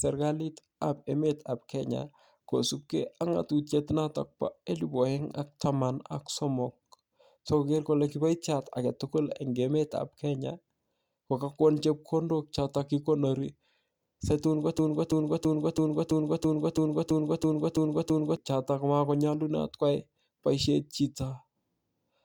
sereklit ap emet ap Kenya, kosupkei ak ngatutiet notok po elepu aeng ak taman ak somok. Sikoker kole kiboitiot age tugul eng eme ap Kenya, kokakon chepkondok chotok kikonori. Si tun kotoret chotok kokakonyolunot koai boisiet chito.